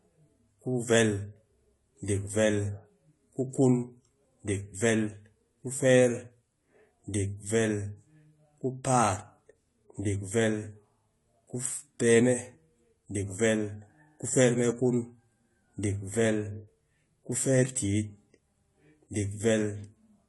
ku vel, dik vel ku kun, dik vel ku feer, dik vel ku paat, dik vel ku peme, dik vel ku feer mee kun, dik vel ku feer tit, dik vel